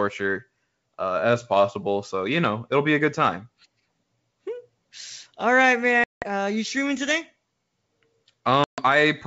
torture uh, as possible. So you know, it'll be a good time. All right, man. Uh, you streaming today? Um, I